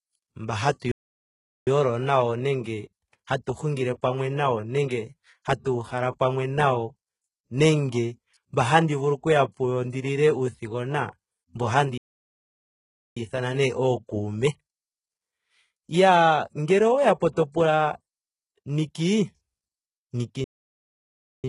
mba hatu yolo nayo nenge hatu hungile pamwe nayo nenge hatuu hala pamwe nayo nenge mba handi vulu okuya puyo ndi lile uuthigona mba handi iithana nee ookume. Iyaa ngele oweyapo to pula niki. Niki